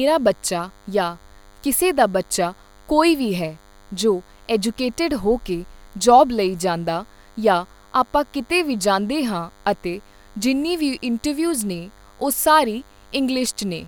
ਮੇਰਾ ਬੱਚਾ ਯਾ ਕਿਸੇ ਦਾ ਬੱਚਾ ਕੋਈ ਵੀ ਹੈ ਜੋ ਐਜੂਕੇਟਡ ਹੋ ਕੇ ਜੋਬ ਲਈ ਜਾਂਦਾ ਯਾ ਆਪਾਂ ਕਿਤੇ ਵੀ ਜਾਂਦੇ ਹਾਂ ਅਤੇ ਜਿੰਨੀ ਵੀ ਇੰਟਰਵਿਊਜ਼ ਨੇ ਉਹ ਸਾਰੀ ਇੰਗਲਿਸ਼ 'ਚ ਨੇ